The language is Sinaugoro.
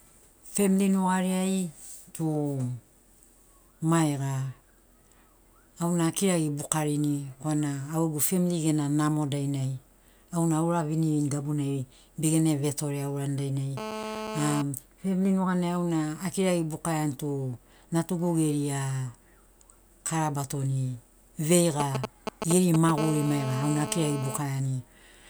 famili nugari ai tu maiga, auna akiragi bukarini korana augegu famili gena namo dainai auna auravinirini gabunai begene vetore aurani dainai, um famili nuganai auna akiragi bukaiani tu natugu geri, a kara batoni veiga geri maguri maiga auna akiragi bukaiani.